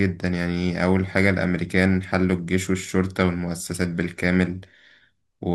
جدا يعني أول حاجة الأمريكان حلوا الجيش والشرطة والمؤسسات بالكامل